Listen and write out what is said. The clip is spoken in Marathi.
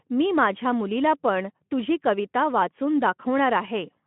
मी माझ्या मुलीला पण तुझी कविता वाचून दा़खवणार आहे.